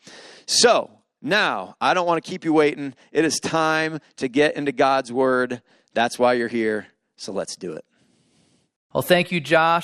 So, now, I don't want to keep you waiting. It is time to get into God's Word. That's why you're here. So let's do it. Well, thank you, Josh,